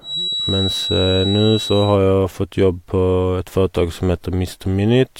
Mens nå så har jeg fått jobb på et foretak som heter Mister Minit.